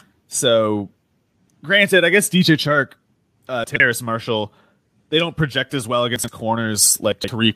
So, granted, I guess DJ Chark, uh, Terrace Marshall, they don't project as well against corners like Tariq